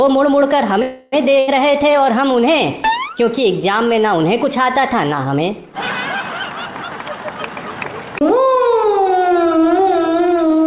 मुड़ मुड़ कर हमें देख रहे थे और हम उन्हें क्योंकि एग्जाम में ना उन्हें कुछ आता था ना हमें